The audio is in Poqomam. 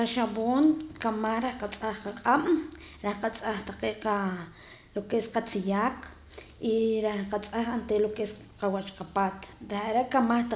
La xapoon nkamaj rejh tz'ahra q'aab' reh qatz'aj taqee' lo que es qatziyaq y reh qatz'aj lo que es wach qapaat reh are' nkamaj